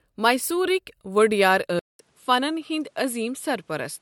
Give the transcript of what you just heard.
میسورٕک ووڈیار ٲسۍ فنن ہنٛدۍ عظیٖم سرپرست۔